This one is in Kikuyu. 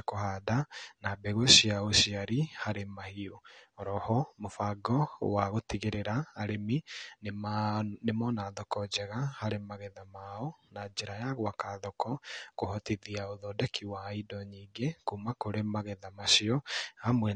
kũhanda na mbegũ cia ũciari harĩ mahiũ. Oroho mũbango wa gũtigĩrĩra arĩmi nĩmona thoko njega harĩ magetha mao na njĩra ya gũaka thoko kũhotithia ũthondeki wa indo nyingĩ, kuma kũrĩ magetha macio amwe